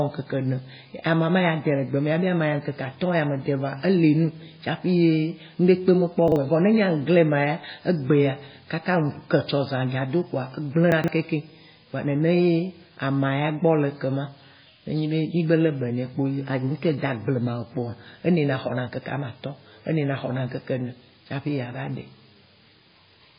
ŋkeke ene. Ama ma ya dɛ le gbe me abe ŋkeke atɔ̃ ye ya me dɛ le gbe me voa eli num tsafe ye ŋɖekpe me kpɔ wɔɛ o. Vɔ ne nye anglai ma yea, egbea kaka ŋke tsɔ zã dza do kpoa, egblena keŋkeŋ. Kpoa nene ye ama ya gbɔ le ye kema. Ne nye be mì gbe le be nɛ kpo yi a ŋtɔ eda gblemawò kpoa, enena xɔna ŋkeke ame atɔ̃, exɔna eke ene tsaƒe ya va ɖɛ.